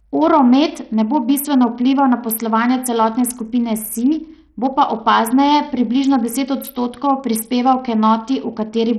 Oro Met ne bo bistveno vplival na poslovanje celotne skupine Sij, bo pa opazneje, približno deset odstotkov, prispeval k enoti, v kateri